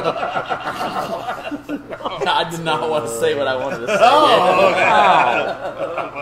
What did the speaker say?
I did not want to say what I wanted to say. Oh, okay. oh.